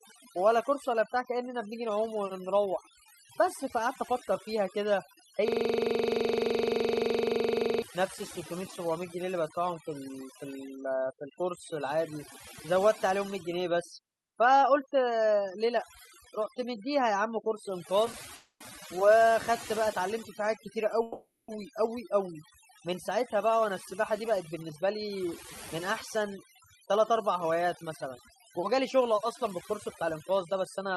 ولا كورس ولا بتاع كاننا بنيجي نعوم ونروح بس فقعدت افكر فيها كده هي نفس ال 600 700 جنيه اللي بدفعهم في ال في ال في الكورس العادي زودت عليهم 100 جنيه بس فقلت آه، ليه لا رحت مديها يا عم كورس انقاذ وخدت بقى اتعلمت في حاجات كتيره قوي قوي قوي من ساعتها بقى وانا السباحه دي بقت بالنسبه لي من احسن ثلاث اربع هوايات مثلا وجالي شغل اصلا بالكورس بتاع الانقاذ ده بس